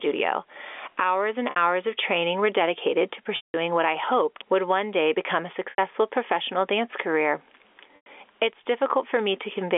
studio. Hours and hours of training were dedicated to pursuing what I hoped would one day become a successful professional dance career. It's difficult for me to convey